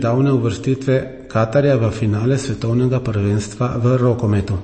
nedavne uvrstitve Katarja v finale svetovnega prvenstva v rokometu.